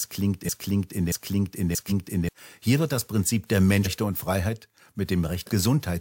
Hier wird das Prinzip der Menschenrechte und Freiheit mit dem Recht Gesundheit